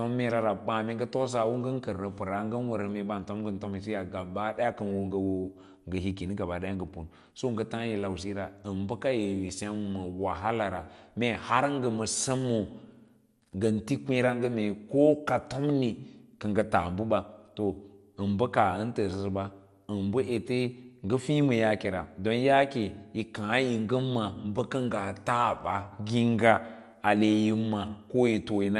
tom meera rab, baa me ngə todsa m ngaln kərsə pəraa ngə wər ɓas fom ngə tom síya gaba ɗaya kə ngə wo ngə hoo ngə hikim ga ɓa daya ngə pu’un so ngə taã yə lau siyo ra ən bəka yi sem ma wahala mee har ngə bəmod ngə ti kweẽ raãge mee ko ka tommo kə ngə tas bəɓa to a bə kaah ən təə səsə ɓa ən bə ete, ngə fiĩ ma yaake ra don yaake yí kaã yi ngə na bə kə ngaa tas ɓa miĩga, ahe yí ma yí to yi na